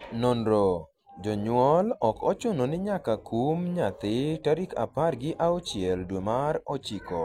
nonro: jonyuol ok ochuno ni nyaka kum nyathi tarik apar gi auchiel dwe mar ochiko